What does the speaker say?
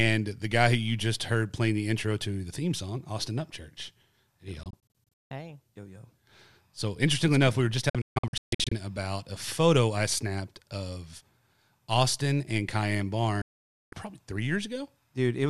and the guy who you just heard playing the intro to the theme song, Austin Upchurch. Hey, y'all. Hey. Yo, yo. So, interestingly enough, we were just having a conversation about a photo I snapped of Austin and Cayenne Barnes probably three years ago. Dude, it